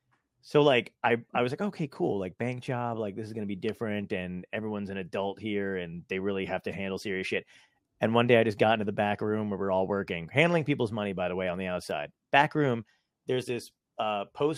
So like I I was like, okay, cool, like bank job, like this is gonna be different, and everyone's an adult here, and they really have to handle serious shit. And one day I just got into the back room where we're all working, handling people's money, by the way, on the outside. Back room, there's this uh, poster